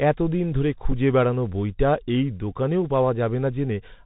এত দিন ধরে খুঁজে বেড়ানো বইটা এই দোকানেও পাওয়া যাবে না জেনে